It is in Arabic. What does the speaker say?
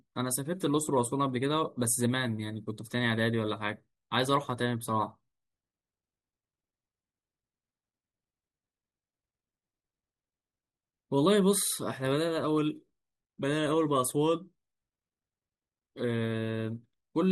انا سافرت الاقصر واسوان قبل كده بس زمان يعني كنت في تاني اعدادي ولا حاجه عايز اروحها تاني بصراحه والله بص احنا بدانا الاول بدانا الاول باسوان أه. كل